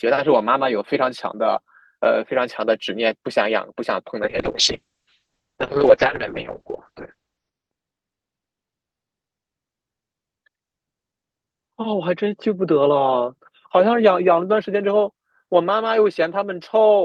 欢，但是我妈妈有非常强的呃非常强的执念，不想养不想碰那些东西，但所以我家里面没有过。对哦，我还真记不得了，好像是养养了段时间之后，我妈妈又嫌它们臭，